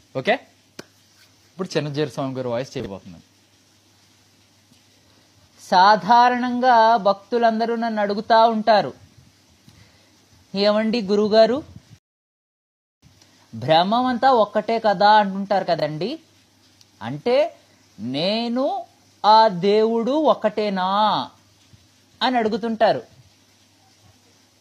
okay ఇప్పుడు చిన్నజీర స్వామి గారు voice చేయబోతున్నాను సాధారణంగా భక్తులందరూ నన్ను అడుగుతూ ఉంటారు ఏమండి గురువుగారు భ్రమం అంతా ఒక్కటే కదా అంటుంటారు కదండి అంటే నేను ఆ దేవుడు ఒకటేనా అని అడుగుతుంటారు